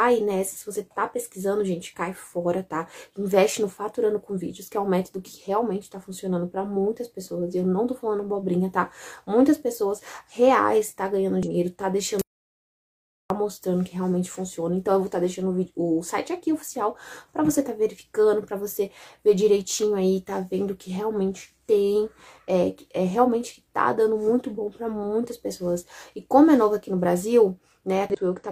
aí nessa, se você tá pesquisando, gente, cai fora, tá? Investe no Faturando com Vídeos, que é um método que realmente realmente tá funcionando para muitas pessoas, e eu não tô falando bobrinha, tá? Muitas pessoas reais tá ganhando dinheiro, tá deixando mostrando que realmente funciona. Então eu vou estar tá deixando o, vídeo, o, site aqui oficial para você tá verificando, para você ver direitinho aí, tá vendo que realmente tem, é, é realmente que tá dando muito bom para muitas pessoas. E como é novo aqui no Brasil, né, acredito eu que tá